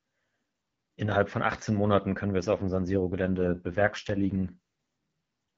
innerhalb von 18 Monaten können wir es auf dem San Siro-Gelände bewerkstelligen,